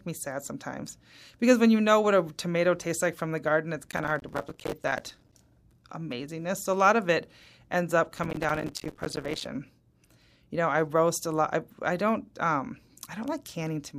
me sad sometimes because when you know what a tomato tastes like from the garden, it's kind of hard to replicate that amazingness. So a lot of it ends up coming down into preservation. You know, I roast a lot. I, I don't. Um, I don't like canning